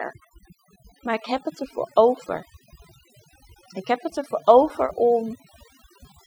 werk. Maar ik heb het ervoor over. Ik heb het ervoor over om